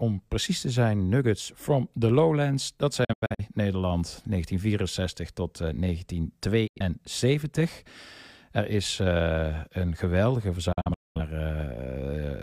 Om precies te zijn, nuggets from the lowlands. Dat zijn wij, Nederland, 1964 tot 1972. Er is eh, een geweldige verzamelaar eh,